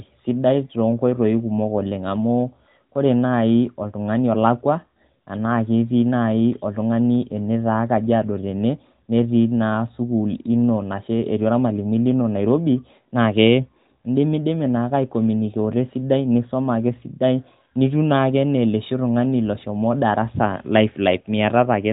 Sidai tonkoitoi kumok oleng' amu ore nai oltung'ani olakua enaake eti nai oltung'ani ene taa Kajiado tene, netii naa sukuul ino anashe eti ormalimui lino Nairobi, naake indimidimi naake aicommunicator esidai, nisoma ake esidai nitiu ake naa oloshi tung'ani loshomo darasa live live miatata ake